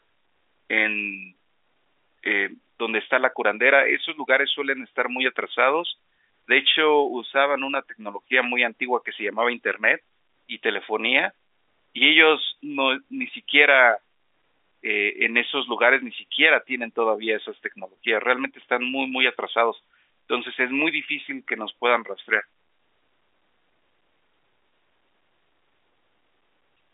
en eh, donde está la curandera. Esos lugares suelen estar muy atrasados. De hecho, usaban una tecnología muy antigua que se llamaba Internet y telefonía, y ellos no, ni siquiera eh, en esos lugares, ni siquiera tienen todavía esas tecnologías. Realmente están muy, muy atrasados. Entonces es muy difícil que nos puedan rastrear.